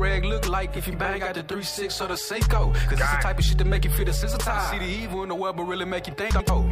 rag look like if you bang out the 3-6 or the Seiko. Cause it's the type of shit that make you feel the desensitized. See the evil in the world, but really make you think though.